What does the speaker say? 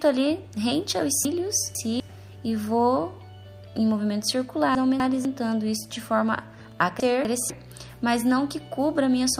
ali rente aos cílios e vou em movimentos circulares aumentando isso de forma a crescer mas não que cubra minha